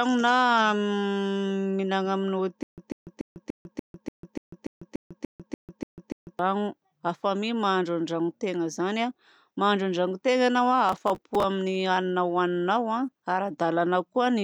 na mihinana amin'ny hotely an-drano. Hafa mi mahandro an-drano tena zany mahandro an-drano tegna ianao afa-po amin'ny hanina ohaninao ara-dalàna koa